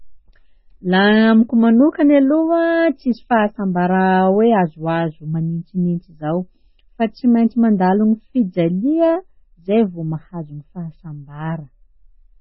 Laha amiko manokany aloha, tsisy fahasambara hoe azoazo manintsinintsy zao fa tsy maintsy mandalo amy fijalia zay vô mahazo fahasambara.